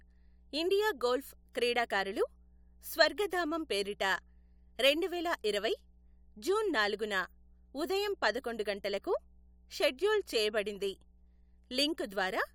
India golf క్రీడాకారులు స్వర్ఘధామం పేరిట రెండువేల ఇరవై జూన్ నాలుగున ఉదయం పదకొండు గంటలకు షెడ్యూల్ చేయబడింది, లింక్ ద్వారా